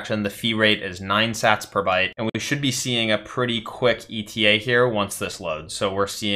the fee rate is nine sats per byte. And we should be seeing a pretty quick ETA here once this loads. So we're seeing